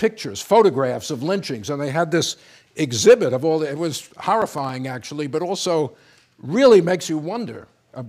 pictures, photographs of lynchings, and they had this exhibit of all, the, it was horrifying actually, but also really makes you wonder